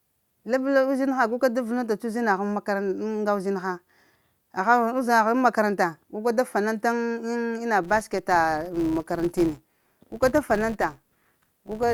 labla uzinha guka da vulunta t’ uzina uzina haŋ makaranta ŋ ga uzinha, aha ghaŋ uzaŋa ghəŋ makaratna guka da fananta ŋ ŋ ina basketa makarantini guka da fananta guka